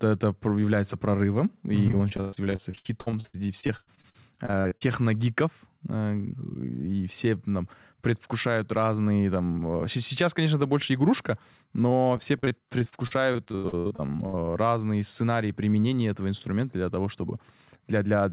это является прорывом, mm-hmm. и он сейчас является хитом среди всех э, техногиков, э, и все нам предвкушают разные там... Э, сейчас, конечно, это больше игрушка, но все пред, предвкушают э, там э, разные сценарии применения этого инструмента для того, чтобы для, для,